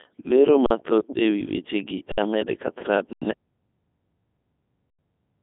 Lero mathoth ewii weche gi Ahmed Kathrad ne